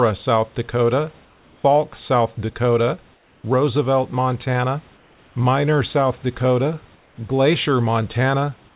South Dakota, Faulk, South Dakota, Roosevelt, Montana, Miner, South Dakota, Glacier, Montana,